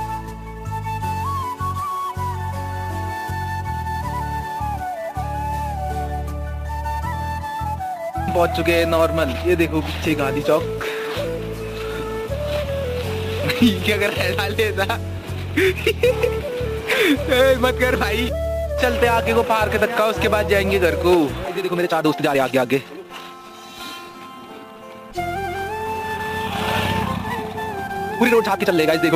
पहुंच चुके हैं नॉर्मल ये देखो पीछे गांधी चौक क्या कर रहा है डाले मत कर भाई चलते आगे को पार के धक्का उसके बाद जाएंगे घर को देखो मेरे चार दोस्त जा रहे आगे आगे पूरी रोड छाप के चल लेगा इस देखो